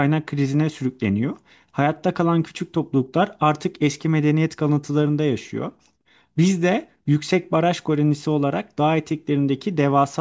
kaynak krizine sürükleniyor. Hayatta kalan küçük topluluklar artık eski medeniyet kalıntılarında yaşıyor. Biz de yüksek baraj kolonisi olarak dağ eteklerindeki devasa